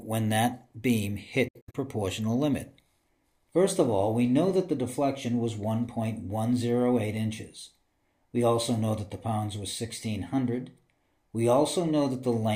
when that beam hit the proportional limit. First of all, we know that the deflection was 1.108 inches. We also know that the pounds was 1600. We also know that the length